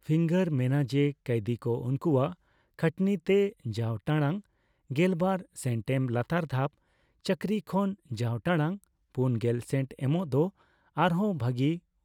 finger ᱢᱮᱱᱟ ᱡᱮ ᱠᱟᱹᱭᱫᱤ ᱠᱚ ᱩᱱᱠᱩᱣᱟᱜ ᱠᱷᱟᱹᱴᱱᱤ ᱛᱮ ᱡᱟᱣ ᱴᱟᱲᱟᱝ ᱜᱮᱞᱵᱟᱨ ᱥᱮᱱᱴ ᱮᱢ ᱞᱟᱛᱟᱨ ᱫᱷᱟᱯ ᱪᱟᱹᱠᱨᱤ ᱠᱷᱚᱱ ᱡᱟᱣ ᱴᱟᱲᱟᱝ ᱯᱩᱱᱜᱮᱞ ᱥᱮᱱᱴ ᱮᱢᱚᱜ ᱫᱚ ᱟᱨᱦᱚᱸ ᱵᱷᱟᱜᱤ